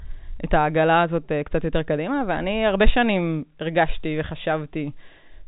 את העגלה הזאת אה, קצת יותר קדימה, ואני הרבה שנים הרגשתי וחשבתי